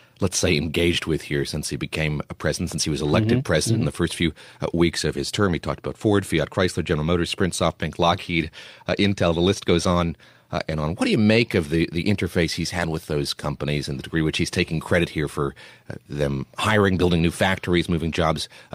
let's say, engaged with here since he became a president, since he was elected mm-hmm. president mm-hmm. in the mm-hmm. first few uh, weeks of his term. He talked about Ford, Fiat Chrysler, General Motors, Sprint, SoftBank, Lockheed, uh, Intel. The list goes on. Uh, and on what do you make of the, the interface he's had with those companies and the degree which he's taking credit here for uh, them hiring, building new factories, moving jobs, uh,